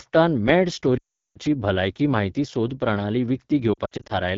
MedStory नांवाची भलायकी म्हायती सोद प्रणाली विकती घेवपाचें थारायलें.